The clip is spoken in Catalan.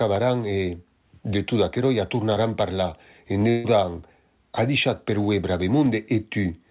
s'acabaran e de toda a que e roi a tornaran par là e neudadan a deixat perè brave mon e tu